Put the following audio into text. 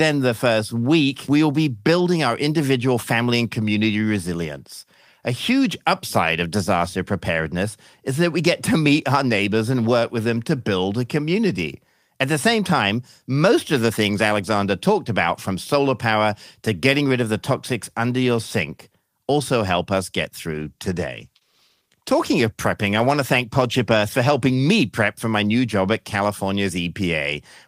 then the first week, we will be building our individual family and community resilience. A huge upside of disaster preparedness is that we get to meet our neighbors and work with them to build a community. At the same time, most of the things Alexander talked about, from solar power to getting rid of the toxics under your sink, also help us get through today. Talking of prepping, I want to thank Podship Earth for helping me prep for my new job at California's EPA.